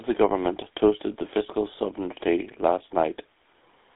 the government toasted the fiscal sovereignty last night.